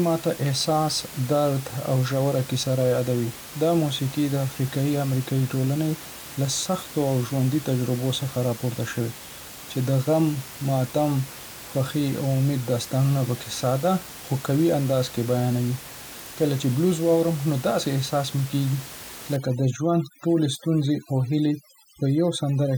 ما ته احساس، درد، او ژوره کیسه رايادوي. دا موسیقي د افریقایي-امریکایي ټولنې له سختیو او ژوندۍ تجربو څخه راپورته شوې، چې د غم، ماتم، خوښۍ او امید داستانونه په ساده خو قوي انداز کې بیانوي. کله چې بلوز واورم، نو داسې احساس مې کېږي لکه د ژوند ټولې ستونزې او هیلي په یوه سندره